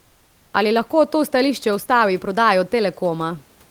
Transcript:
Ali lahko to stališče ustavi prodajo Telekoma?